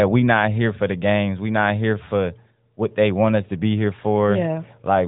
that we not here for the games. We not here for what they want us to be here for. Yeah. Like